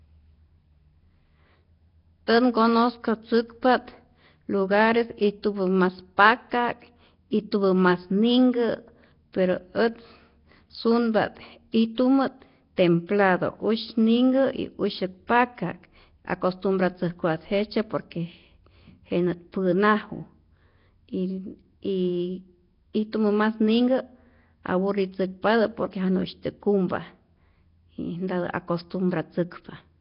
Ät ngonoskatzäkpa't lugares ijtumä mas paka'k, ijtumä mas ninhkä, pero ät sunpat ijtumä't templado usyäk ninhkä, usyäk paka'k, acostumbratzäjku'at jejtzye por que jenä't pä'naju mmjä, y ijtumä mas ninhkä aburritzäkpatä por que janu'sytyä kumpa y ntatä acostumbratzäkpa.